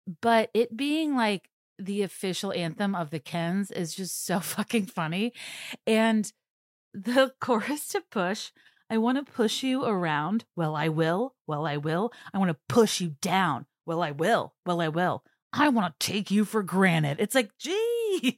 but it being like the official anthem of the Kens is just so fucking funny. And the chorus to Push I want to push you around. Well, I will. Well, I will. I want to push you down. Well, I will. Well, I will. I want to take you for granted. It's like, geez.